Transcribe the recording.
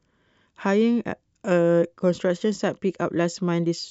hiring at construction sites picked up last month